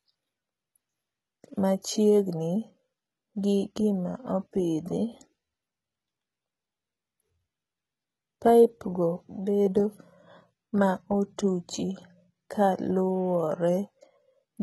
machiegni gi gima opidhi. Pipe go bedo ma otuchi kaluwore